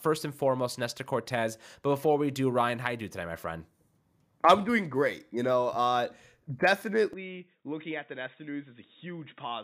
First and foremost, Nestor Cortes. But before we do, Ryan, how you do today, my friend? I'm doing great. You know, uh, definitely looking at the Nestor news is a huge